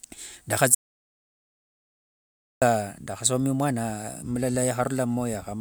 Ndahatsirira mpaka ndahasomia omwana mulala yaharulamo